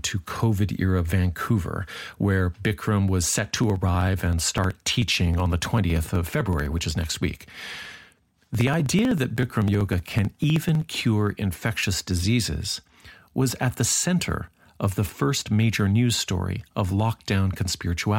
to COVID era Vancouver, where Bikram was set to arrive and start teaching on the 20th of February, which is next week. The idea that Bikram Yoga can even cure infectious diseases was at the center of the first major news story of lockdown conspirituality